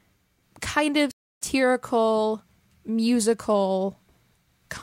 kind of satirical, musical,